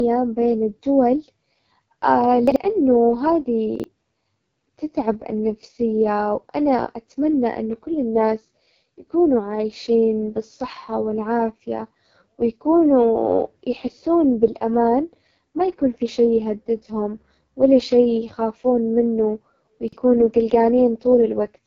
بين الدول لانه هذي تتعب النفسية، وانا اتمنى ان كل الناس يكونوا عايشين بالصحة والعافية، ويكونوا يحسون بالامان، ما يكون في شي يهددهم، ولا شي يخافون منه ويكونوا قلقانين طول الوقت.